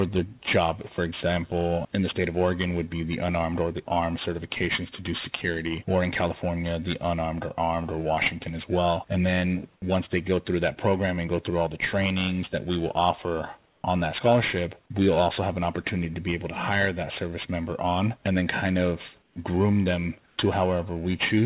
the job. For example, in the state of Oregon would be the unarmed or the armed certifications to do security, or in California, the unarmed or armed or Washington as well. And then once they go through that program and go through all the trainings that we will offer on that scholarship, we'll also have an opportunity to be able to hire that service member on and then kind of groom them to however we choose